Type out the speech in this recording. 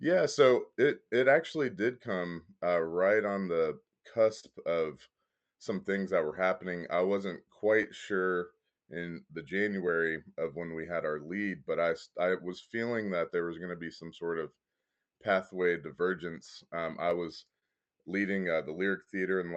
Yeah, so it it actually did come uh, right on the cusp of some things that were happening. I wasn't quite sure in the January of when we had our lead, but I I was feeling that there was going to be some sort of pathway divergence. Um, I was leading uh, the Lyric Theater in